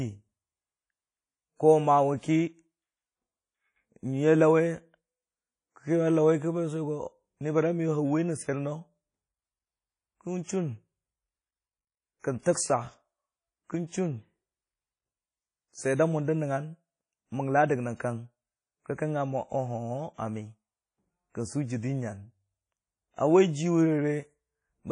koo mawe ki, nyʊii a laʊwi, kə a lauwe ki ba sʊwe go, nibara miyʊ aʊwi nən swiyer no kən chuun kən tɨksa, kən chuun swiyer da mʊn dən nəngngan. Məla a dəg nən kang kə kən ma mo oh ho wo ami kən sʊ jirdə nyan, a ji wʊrere ba